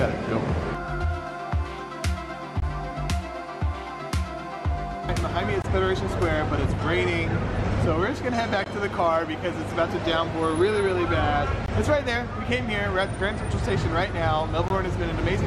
got to go. Behind me is Federation Square, but it's raining. So we're just gonna head back to the car because it's about to downpour really, really bad. It's right there. We came here. We're at the Grand Central Station right now. Melbourne has been an amazing